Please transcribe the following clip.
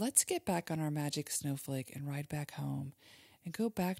Let's get back on our magic snowflake and ride back home and go back